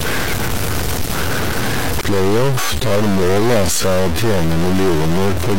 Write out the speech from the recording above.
Playoff tar mål av seg å tjene millioner på